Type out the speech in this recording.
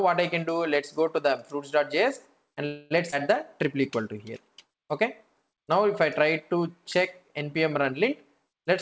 what I can do. Let's go to the fruits.js and let's add the triple equal to here. Okay. Now if I try to check npm run lint. Let's